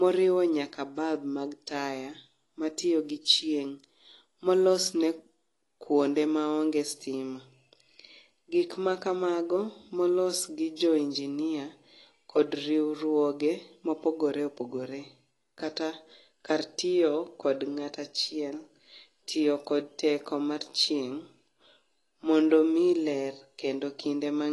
Moriwo nyaka balb mag taya, matiyo gi chieng', molos ne kuonde maonge stima. Gik ma kamago molos ne jo injinia, kod riwruoge mopogore opogore. Kata kar tiyo kod ng'atachiel, tiyo kod teko mar chieng' mondo miyi ler. Kendo kinde